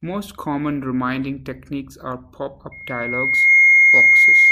Most common reminding techniques are pop-up dialog boxes